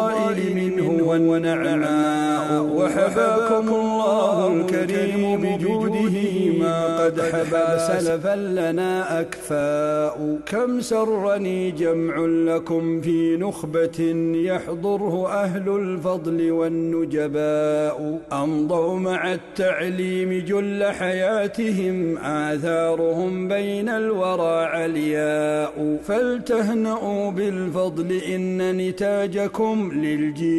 الفضائل منه والنعم النعماء وحباكم الله الكريم بجوده ما قد حبا سلفا لنا أكفاء كم سرني جمع لكم في نخبة يحضره أهل الفضل والنجباء أمضوا مع التعليم جل حياتهم آثارهم بين الورى علياء فالتهنؤوا بالفضل إن نتاجكم للجيل